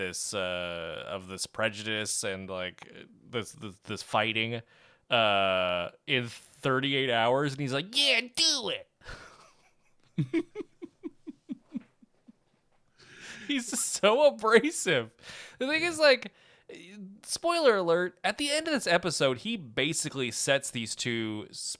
this uh, of this prejudice and like this this, this fighting uh, in 38 hours? And he's like, yeah, do it. he's just so abrasive. The thing is, like, spoiler alert, at the end of this episode, he basically sets these two